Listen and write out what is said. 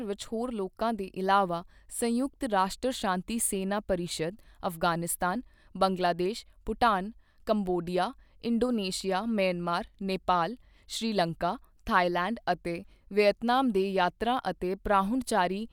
ਵਿੱਚ ਹੋਰ ਲੋਕਾਂ ਦੇ ਇਲਾਵਾ ਸੰਯੁਕਤ ਰਾਸ਼ਟਰ ਸ਼ਾਂਤੀ ਸੈਨਾ ਪਰਿਸ਼ਦ, Afghanistan, Bangladesh, Bhutan, Cambodia, Indonesia, Myanmar, Nepal, Sri Lanka, Thailand ਅਤੇ ਵਿਅਤਨਾਮ ਦੇ ਯਾਤਰਾ ਅਤੇ ਪਰਾਹੁਣਚਾਰੀ